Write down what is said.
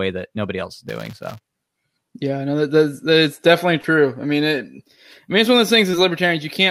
way that nobody else is doing. So, yeah, no, that, that's, that's definitely true. I mean, it. I mean, it's one of those things as libertarians, you can't